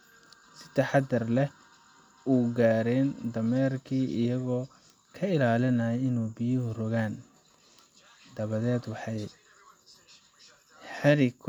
si taxadar leh u gaareen dameerkii, iyagoo ka ilaalinaya in biyuhu rogaan. Dabadeed, waxay xadhigii ku